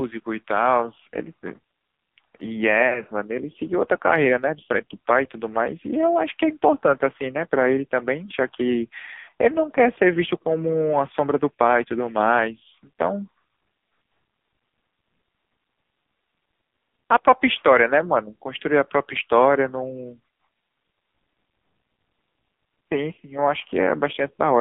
músico e tal. Ele, Yes, mano, ele seguiu outra carreira, né? Diferente do pai e tudo mais. E eu acho que é importante, assim, né, pra ele também, já que ele não quer ser visto como a sombra do pai e tudo mais. Então, a própria história, né, mano? Construir a própria história não. Sim, sim, eu acho que é bastante da hora,